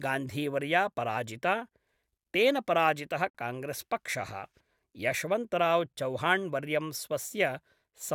गान्धीवर्या पराजिता, तेन पराजितः काङ्ग्रेस्पक्षः यशवन्तराव् चव्हाण्वर्यं स्वस्य